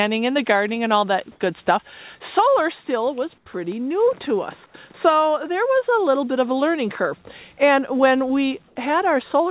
canning and the gardening and all that good stuff. Solar still was pretty new to us. So there was a little bit of a learning curve. And when we had our solar